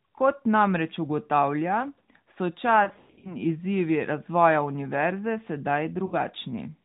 Kot namreč ugotavlja, so časi in izzivi razvoja univerze sedaj drugačni.